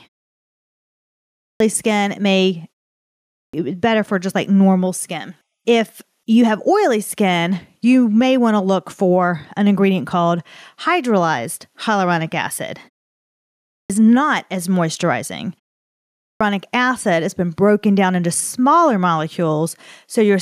if skin, it may, it's better for just like normal skin. If you have oily skin, you may want to look for an ingredient called hydrolyzed hyaluronic acid. is not as moisturizing. hyaluronic acid has been broken down into smaller molecules so your